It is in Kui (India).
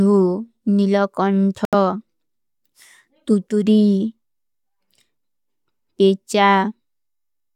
ନିଲକଂଥୌ, ତୁତୁରୀ, ଏଚା,